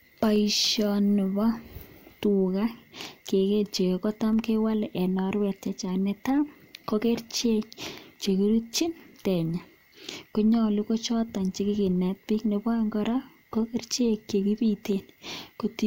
Boisioni bo tuga kegee chego kotam kewale en oret che chang nyaa. Tam kokerichek che kirutchin tenyi konyolu ko chotoon che kiginet biik. Nebo oeng kora ko kerichek che kibiten kotimut